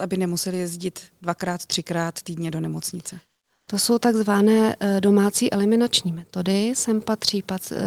aby nemusel jezdit dvakrát, třikrát týdně do nemocnice? To jsou takzvané eh, domácí eliminační metody. Sem patří eh,